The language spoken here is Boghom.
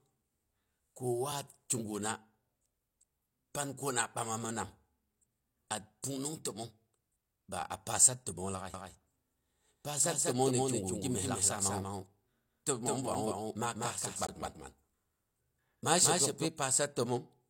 ko waat, kiguna pan kona ɓama mi nami a pungnung təmong ba a pasat təmong lag'ai. Pasat təmong mi kigu gimyes lak saamangngu. ti noom pangngu ma kassɨ kpab man. ma shepyok pyi pasat təmong,